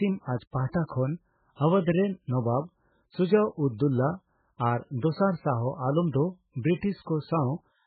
ᱟᱡ ᱯᱟᱦᱴᱟ ᱠᱷᱚᱱ ᱟᱣᱟᱫᱷ ᱨᱮᱱ ᱱᱚᱵᱟᱵ ᱥᱩᱡᱟᱼᱩᱫᱼᱫᱳᱞᱟ ᱟᱨ ᱫᱚᱥᱟᱨ ᱥᱟᱦ ᱟᱞᱚᱢ ᱫᱚ ᱵᱨᱤᱴᱤᱥ ᱠᱚ ᱥᱟᱣ